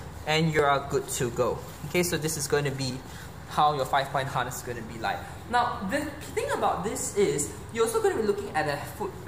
and you are good to go. Okay, so this is going to be how your five point harness is going to be like. Now, the thing about this is you're also going to be looking at a